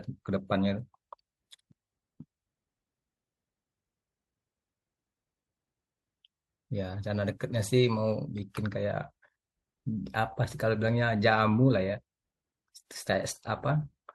ke depannya. Ya, sana deketnya sih mau bikin kayak apa sih kalau bilangnya jamu lah ya. Sta- st- apa?